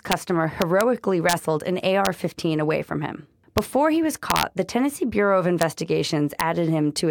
customer heroically wrestled an AR-15 away from him. Before he was caught, the Tennessee Bureau of Investigations added him to